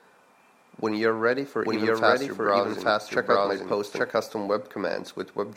When you are ready for even faster browsing, check out my post on Custom web commands with